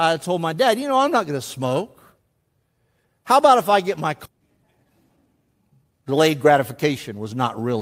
I told my dad, you know, I'm not going to smoke. How about if I get my car Delayed gratification was not really